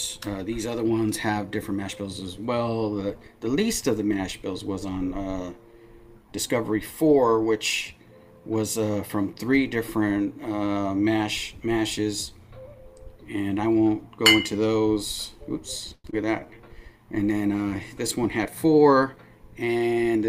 uh, these other ones have different mash bills as well. The, the least of the mash bills was on uh, Discovery 4, which was uh, from three different uh, mash mashes. And I won't go into those. Oops, at that. And then uh, this one had four, and